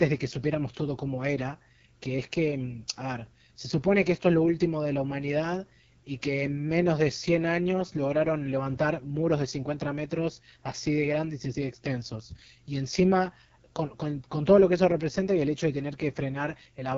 de que supiéramos todo cómo era, que es que, mm, a ver, se supone que esto es lo último de la humanidad y que en menos de 100 años lograron levantar muros de 50 metros así de grandes y así de extensos. Y encima, con, todo lo que eso representa y el hecho de tener que frenar el